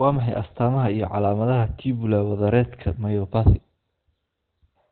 Waa maxay astamaha iyo calaamadaha Tubular wadareedka myopathy?